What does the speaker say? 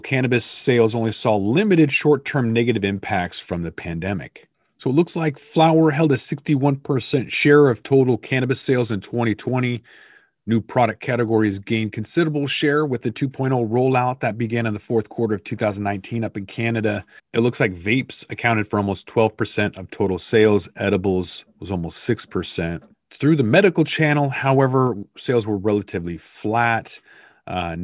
cannabis sales only saw limited short term negative impacts from the pandemic. So it looks like flower held a 61% share of total cannabis sales in 2020. New product categories gained considerable share with the 2.0 rollout that began in the fourth quarter of 2019 up in Canada. It looks like vapes accounted for almost 12% of total sales, edibles was almost 6%. Through the medical channel, however, sales were relatively flat. Uh,